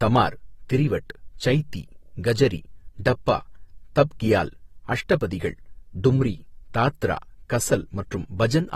தமார், திரிவட், சைதீ, கஜரீ, டப்பா, தப் க்யால், அஷ்டபதிகள், டும்ரீ, தாத்ரா, கஸல் மற்றும் பஜன்